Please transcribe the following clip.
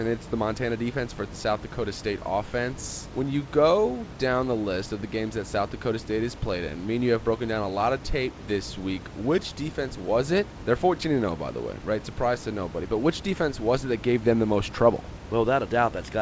and it's the Montana defense for the South Dakota State offense. When you go down the list of the games that South Dakota State has played in, me and you have broken down a lot of tape this week. Which defense was it? They're 14 0, by the way, right? Surprise to nobody. But which defense was it that gave them the most trouble? Well, without a doubt, that's got